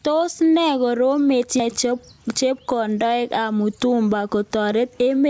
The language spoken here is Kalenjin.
Tos ne koromet chepkondok ab mutumba kotoret emet.